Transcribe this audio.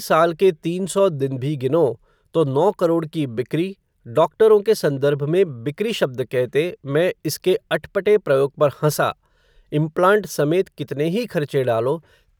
साल के तीन सौ दिन भी गिनो, तो नौ करोड़ की बिक्री, डॉक्टरों के संदर्भ में, बिक्री शब्द कहते, मैं इसके अट पटे प्रयोग पर हँसा, इम्प्लांट समेत, कितने ही खर्चे डालो,